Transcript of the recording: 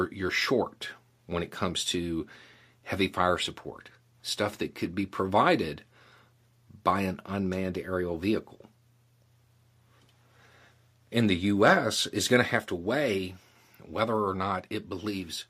you're short when it comes to heavy fire support, stuff that could be provided by an unmanned aerial vehicle. In the U.S. is going to have to weigh whether or not it believes